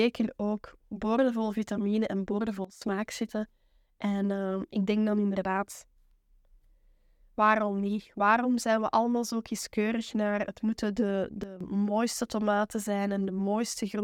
zeker ook boordevol vitamine en boordevol smaak zitten. En ehm, ik denk dan inderdaad, waarom niet? Waarom zijn we allemaal zo kieskeurig naar het moeten de, de mooiste tomaten zijn en de mooiste